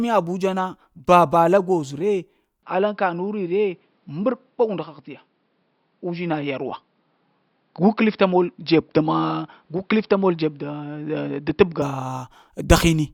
mi ŋ abuja na, bapa la goz re allaŋ kanuri re, mbəer ɓa unda ha ahdiya, uzhma yarwa gu kəelepta mol dzeɗma, gu kəelefta mol da-da datapga da hinni